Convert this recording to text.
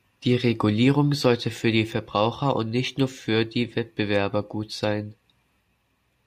Die Regulierung sollte für die Verbraucher und nicht nur für die Wettbewerber gut sein.